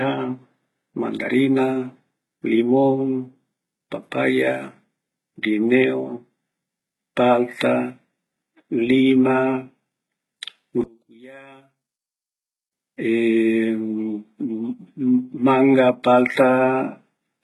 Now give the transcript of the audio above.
mandarina, limon, papaya, guineo, plata, lima, murukuya, ˂hesitation˃ manga, palta,